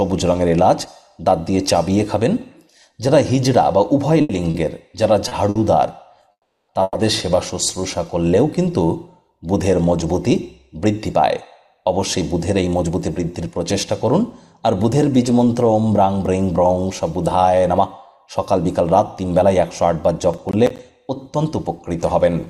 সবুজ রঙের এলাচ দাঁত দিয়ে চাবিয়ে খাবেন যারা হিজড়া বা উভয় লিঙ্গের যারা ঝাড়ুদার তাদের সেবা শুশ্রূষা করলেও কিন্তু বুধের মজবুতি বৃদ্ধি পায় অবশ্যই বুধের এই মজবুতি বৃদ্ধির প্রচেষ্টা করুন আর বুধের বীজমন্ত্র ওম ব্রাং ব্রিং ব্রং সবুধায় নামা সকাল বিকাল রাত তিন বেলায় একশো আটবার জপ করলে অত্যন্ত উপকৃত হবেন